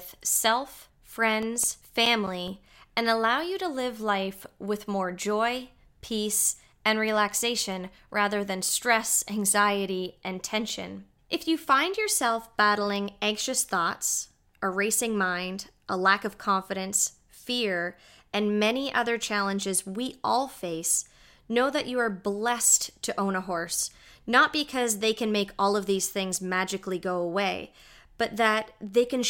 self, friends, family, and allow you to live life with more joy, peace, and relaxation rather than stress, anxiety, and tension. If you find yourself battling anxious thoughts, a racing mind, a lack of confidence, fear, and many other challenges we all face, know that you are blessed to own a horse, not because they can make all of these things magically go away, but that they can